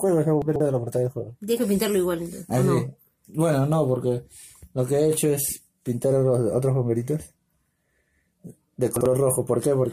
juego, es la bombera de la portada del juego. Tienes que pintarlo igual, no? Bueno, no, porque lo que he hecho es pintar a los otros bomberitos de color rojo. ¿Por qué? Porque